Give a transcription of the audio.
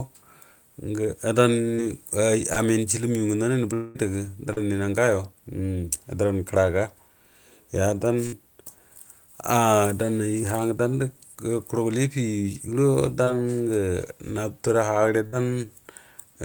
gə dan gə ay amayar cəlɛm yungə nanani ɗoran ninna gawo daran kiraga ya dan, dan ay ha, dan hango dan da kurguli yəfi yugudo dan gə nabterə hu gəre dan